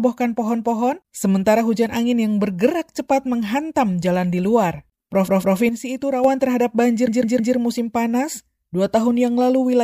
merobohkan pohon-pohon, sementara hujan angin yang bergerak cepat menghantam jalan di luar. Provinsi itu rawan terhadap banjir musim panas. Dua tahun yang lalu